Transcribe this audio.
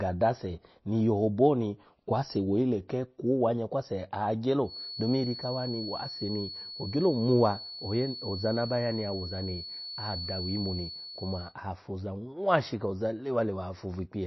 ga da ase ni yo ohobu ni kwase woyi leke kwo owanykwase agyelo domin iri kawa ni wase ni ogyolo muwa oyene oza ni aba ya ni ya woza ni adawi imu kuma afoza nwashika oza lewa lewa afu vi ikpiye